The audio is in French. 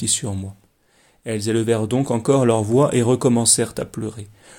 sur moi. Elles élevèrent donc encore leur voix et recommencèrent à pleurer.